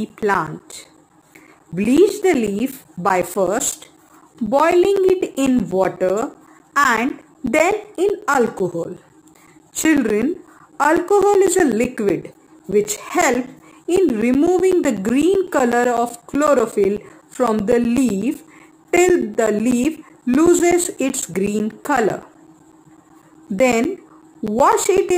plant. Bleach the leaf by first boiling it in water and then in alcohol. Children, alcohol is a liquid which helps in removing the green color of chlorophyll from the leaf till the leaf loses its green color. Then wash it